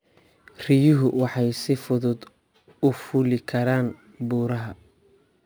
Riyuhu waxay si fudud u fuuli karaan buuraha.